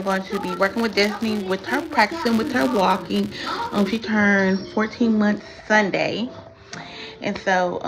going to be working with Destinee with her practicing, with her walking. Um, she turned 14 months Sunday. And so